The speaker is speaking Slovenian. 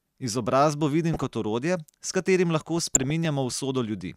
Izobrazbo vidim kot orodje, s katerim lahko spreminjamo usodo ljudi.